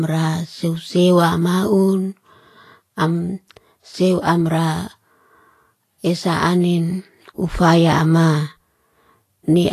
amra seu sewa maun, am seu amra esa anen ufaya a'ma. Ni